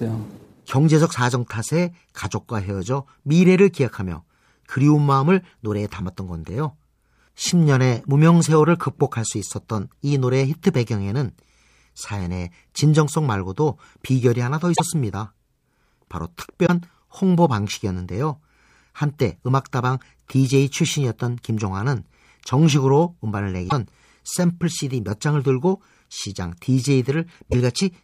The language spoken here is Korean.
경제적 사정 탓에 가족과 헤어져 미래를 기약하며 그리운 마음을 노래에 담았던 건데요. 10년의 무명 세월을 극복할 수 있었던 이 노래의 히트 배경에는 사연의 진정성 말고도 비결이 하나 더 있었습니다. 바로 특별한 홍보 방식이었는데요. 한때 음악다방 DJ 출신이었던 김종환은 정식으로 음반을 내기 전 샘플 CD 몇 장을 들고 시장, DJ들을 매일같이